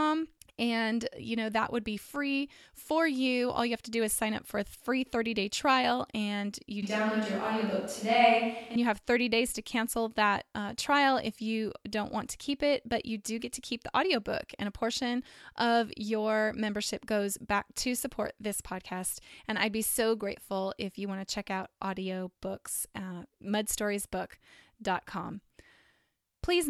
And, you know, that would be free for you. All you have to do is sign up for a free 30 day trial and you download your audiobook today. And you have 30 days to cancel that uh, trial if you don't want to keep it, but you do get to keep the audiobook. And a portion of your membership goes back to support this podcast. And I'd be so grateful if you want to check out audiobooks, uh, mudstories.com. Please